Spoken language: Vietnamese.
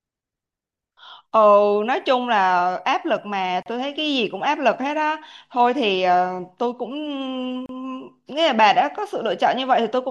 Ừ, nói chung là áp lực mà tôi thấy cái gì cũng áp lực hết á. Thôi thì ờ, tôi cũng nghĩa là bà đã có sự lựa chọn như vậy thì tôi cũng